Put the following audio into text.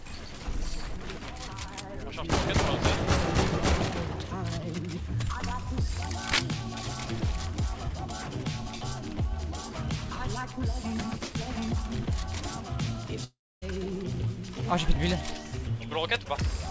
Ah, oh, j'ai plus de bulle. Tu peux le rocket ou pas